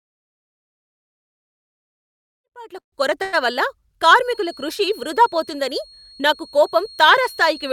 భూస్వాముల నుండి మద్దతు, ఏర్పాట్ల కొరత వల్ల కార్మికుల కృషి వృధా పోతుందని నాకు కోపం తారాస్థాయికి వెళ్ళింది.